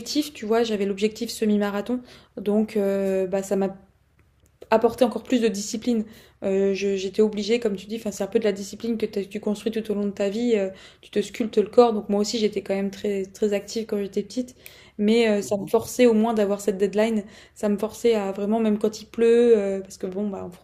objectif, tu vois? J'avais l'objectif semi-marathon, donc heu, bah, ça m'a apporter encore plus de discipline. Euh, j'étais obligée, comme tu dis, enfin, c'est un peu de la discipline que tu construis tout au long de ta vie. euh, tu te sculptes le corps. Donc moi aussi, j'étais quand même très, très active quand j'étais petite. Mais euh, ça me forçait au moins d'avoir cette deadline. Ça me forçait à vraiment, même quand il pleut, euh, parce que bon, bah, en